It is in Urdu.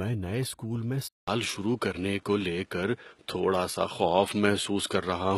نئے اسکول میں سال شروع کرنے کو لے کر تھوڑا سا خوف محسوس کر رہا